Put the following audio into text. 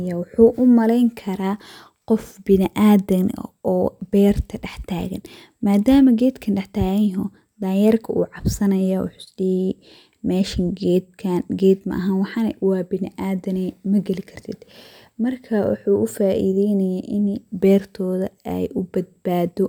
gedkan wuxu umaleyni kara qof biniadam ah oo berta dhextagan madam gedkan uuu dhextaganyoho danterka wu cabsanaya wuxu isdihi meeshan ged maahan waxan wa biniadam magali kartid marka wuxu ufaideyni ini bertoda ey ubadbado